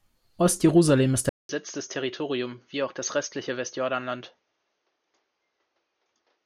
Ostjerusalem ist ein besetztes Territorium, wie auch das restliche Westjordanland.